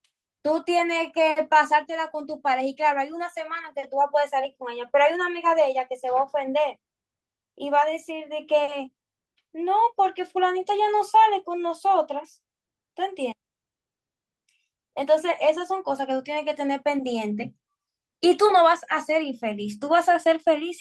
tú tienes que pasártela con tu pareja. Y claro, hay una semana que tú vas a poder salir con ella, pero hay una amiga de ella que se va a ofender y va a decir de que no, porque fulanita ya no sale con nosotras, ¿te entiendes? Entonces, esas son cosas que tú tienes que tener pendiente y tú no vas a ser infeliz, tú vas a ser feliz